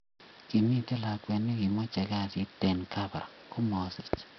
Kimiten lakwet nekimache kasit en kabarak komasich